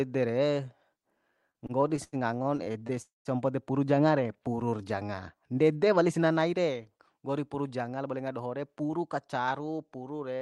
ede re nggoris ngangon edes ompo de puru janga re purur janga ndede wali sananai re nggori puru janga labo lenga doho re puru kacaru puru